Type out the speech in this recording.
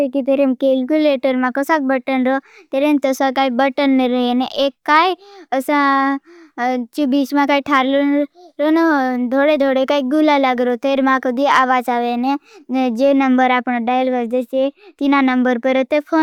केलिकुलेटर में कोई साक बटन रहे हैं। तेरें तो साक काई बटन नहीं रहे हैं। एक काई ऐसा चुबीश में काई ठार रहे हैं। धोड़े धोड़े काई गुला लाग रहे हैं। तेरें में कोई दी आबाज आवे हैं। जो नंबर आपने डाइल करते हैं। तीना नंबर पर अपने फ़ोन